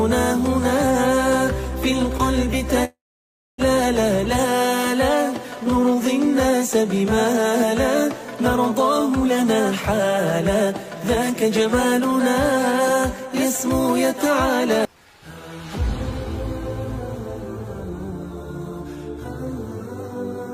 هنا في القلب تلالا لا لا نرضي الناس بما لا نرضاه لنا حالا ذاك جمالنا يسمو يتعالى